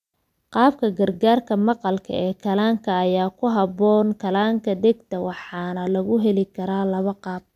Qalabka gargaarka maqalka ee kanaalka ayaa ku habboon kanaalka dhegta waxaana lagu heli karaa laba qaab.